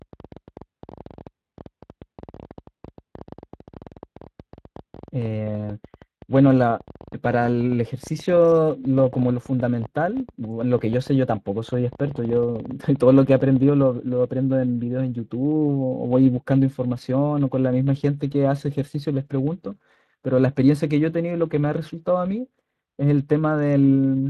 Eh, Bueno, la, para el ejercicio, lo, como lo fundamental, bueno, lo que yo sé, yo tampoco soy experto. Yo todo lo que he aprendido lo, lo aprendo en videos en YouTube o voy buscando información o con la misma gente que hace ejercicio les pregunto. Pero la experiencia que yo he tenido y lo que me ha resultado a mí es el tema del,